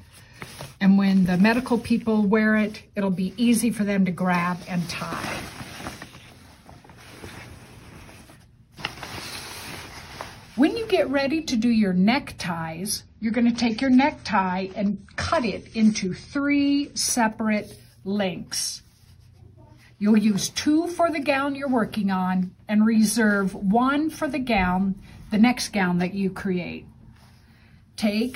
And when the medical people wear it, it'll be easy for them to grab and tie. When you get ready to do your neckties, you're gonna take your necktie and cut it into three separate lengths. You'll use two for the gown you're working on and reserve one for the gown, the next gown that you create. Take